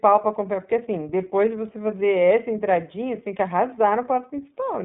para acompanhar? Porque assim, depois de você fazer essa entradinha, você tem que arrasar no prato principal,